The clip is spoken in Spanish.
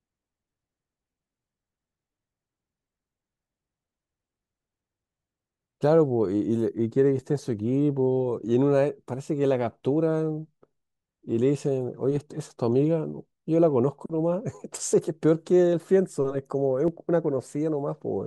Claro, po, y, y le- y quiere que esté en su equipo. Y en una. Parece que la captura y le dicen, oye, ¿est- ¿esa es tu amiga? "No, Yo la conozco nomás. Entonces, que es peor que el Friendzone, es como es una conocida nomás, pues.